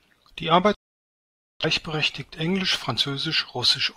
Die Arbeitssprachen gleichberechtigt Englisch, Französisch, Russisch und